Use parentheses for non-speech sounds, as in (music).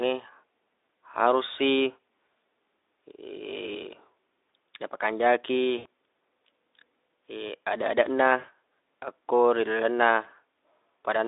harus i (hesitation) napakanjaki (hesitation) adeq-adeq na akko ri lalenna padanna